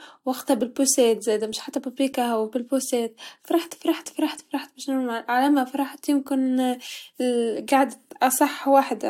و قتها بالبوسات مش حتى البيكاو بالبوسات، فرحت فرحت على ما فرحت يمكن لقعدت أصح وحدا،